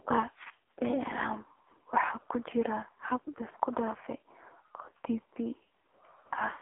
PAEB waxa ku jira hab isku dhafan oo TPD ah.